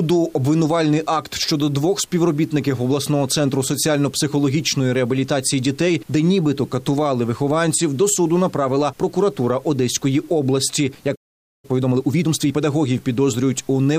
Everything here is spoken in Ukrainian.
Обвинувальний акт щодо двох співробітників обласного центру соціально-психологічної реабілітації дітей, де нібито катували вихованців, до суду направила прокуратура Одеської області. Як повідомили у відомстві, педагогів підозрюють у